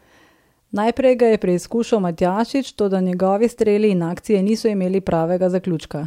Najprej ga je preizkušal Matjašič, toda njegovi streli in akcije niso imeli pravega zaključka.